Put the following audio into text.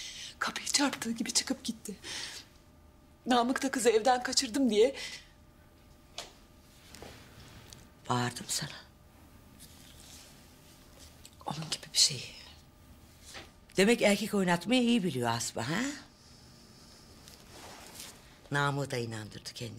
Kapıyı çarptığı gibi çıkıp gitti. Namık da kızı evden kaçırdım diye... Bağırdım sana. Onun gibi bir şey. Demek erkek oynatmayı iyi biliyor Asma ha? Namı da inandırdı kendini.